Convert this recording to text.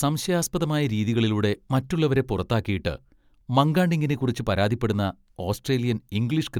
സംശയാസ്പദമായ രീതികളിലൂടെ മറ്റുള്ളവരെ പുറത്താക്കിയിട്ട് , മങ്കഡിംഗിനെക്കുറിച്ച് പരാതിപ്പെടുന്ന ഓസ്ട്രേലിയൻ, ഇംഗ്ലീഷ്